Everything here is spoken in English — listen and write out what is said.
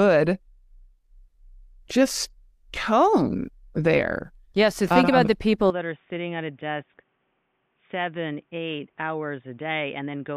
good just tone there. Yeah. So think um, about the people that are sitting at a desk seven, eight hours a day and then